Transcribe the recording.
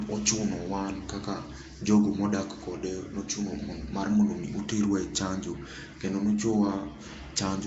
ochuno wan kaka jogo modak kode, nochuno mar mondo mi oterwa e chanjo. Kendo noterwa e chanjo